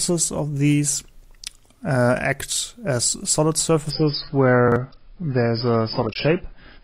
of these uh, act as solid surfaces where there's a solid shape.